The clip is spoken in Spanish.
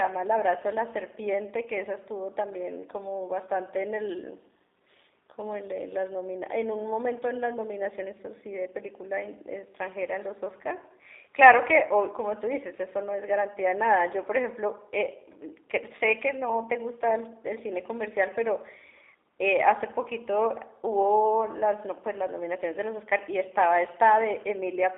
llama El Abrazo de la Serpiente, que esa estuvo también como bastante en el, Como en, en las nomina en un momento en las nominaciones así de película en- extranjera en los Oscar. Claro que, o- como tú dices, eso no es garantía de nada. Yo, por ejemplo, eh, que- sé que no te gusta el, el cine comercial, pero eh, hace poquito hubo las, no, pues, las nominaciones de los Oscar y estaba esta de Emilia